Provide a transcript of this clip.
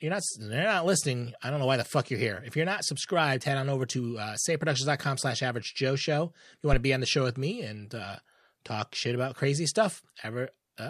you're not you're not listening. I don't know why the fuck you're here. If you're not subscribed, head on over to uh, sayitproductions.com slash average Joe show. If you want to be on the show with me and uh, talk shit about crazy stuff ever